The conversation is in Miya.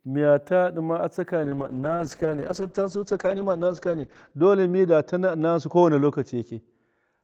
miyata dima atsaka nima ina ghinsi kani asal tansu sakami nims afa ghinsi kani dole mida duna ina ghansi kowand lokaci ydki